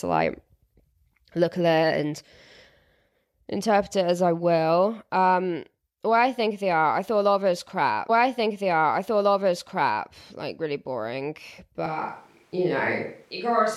to like look at it and interpret it as I will. Um, what I think they are, I thought a lot of it was crap, like really boring, but you know, you gotta